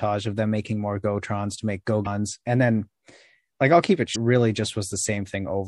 of them making more gotrons to make go gotrons and then like i'll keep it really just was the same thing over